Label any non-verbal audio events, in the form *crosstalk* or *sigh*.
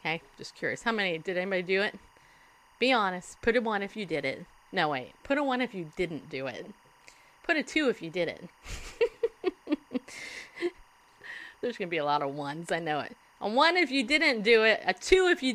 Okay, just curious. How many did anybody do it? Be honest. Put a one if you did it. No, wait. Put a one if you didn't do it. Put a two if you did it. *laughs* There's going to be a lot of ones. I know it. A one if you didn't do it. A two if you